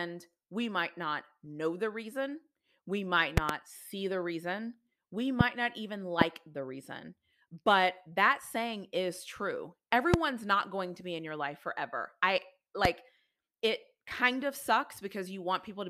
we might not know the reason. We might not see the reason. We might not even like the reason. But that saying is true. Everyone's not going to be in your life forever. I like it kind of sucks because you want people to